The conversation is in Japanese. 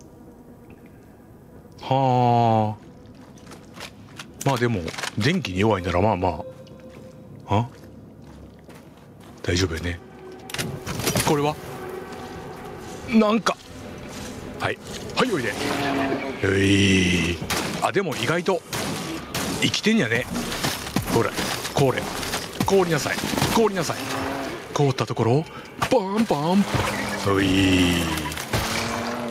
はあ。まあでも、電気に弱いならまあまあ。あ大丈夫よね。これはなんか。はい。はい、おいで。ういあ、でも意外と、生きてんやね。ほら、これ。凍りなさい。凍りなさい。凍ったところ、バンバン。うい